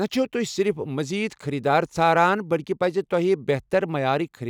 نہ چھِو تُہۍ صِرف مزید خٔریٖدار ژھاران بلکہِ پزِ تۄہہِ بہتر معیارٕکۍ